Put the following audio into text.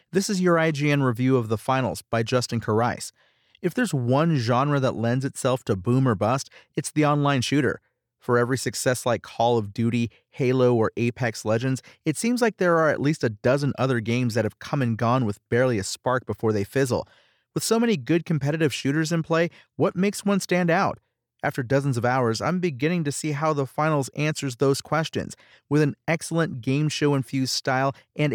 This is your IGN review of The Finals by Justin Koreis. If there's one genre that lends itself to boom or bust, it's the online shooter. For every success like Call of Duty, Halo, or Apex Legends, it seems like there are at least a dozen other games that have come and gone with barely a spark before they fizzle. With so many good competitive shooters in play, what makes one stand out? After dozens of hours, I'm beginning to see how the finals answers those questions with an excellent game show infused style and